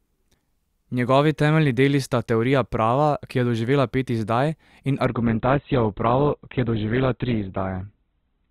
Njegovi temeljni deli sta Teorija prava, ki je doživela pet izdaj, in Argumentacija v pravu, ki je doživela tri izdaje.